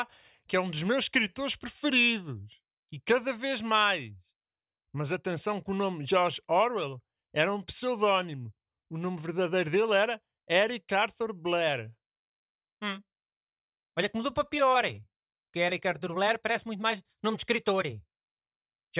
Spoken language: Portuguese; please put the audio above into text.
que é um dos meus escritores preferidos. E cada vez mais. Mas atenção que o nome George Orwell era um pseudónimo. O nome verdadeiro dele era Eric Arthur Blair. Hum. Olha que mudou para pior. Hein? Que Eric Arthur Blair parece muito mais nome de escritor. Hein?